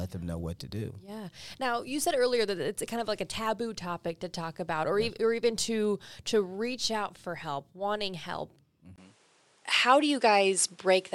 let them know what to do yeah now you said earlier that it's kind of like a taboo topic to talk about or, yes. e- or even to to reach out for help wanting help how do you guys break